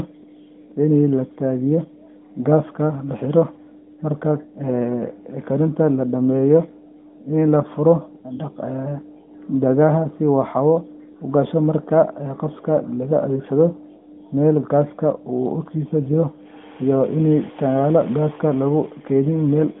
in taangiga gaaska la xiro marka karinta la dhammeeyo, in la furo daaqadaha si hawo u gasho marka gaaska la adeegsanaayo, in la iska ilaaliyo in wax dab ah lagu shido meel gaas urkiisu jiro, iyo in taangiga gaaska aan lagu kaydin meel